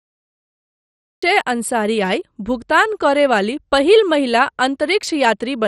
चालिस Anousheh Ansari आइ भुगतान करयवाली पहिल महिला अन्तरिक्ष यात्री